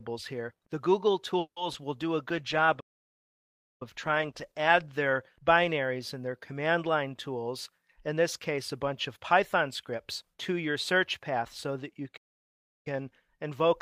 here. The Google tools will do a good job of trying to add their binaries and their command line tools, in this case a bunch of Python scripts, to your search path so that you can invoke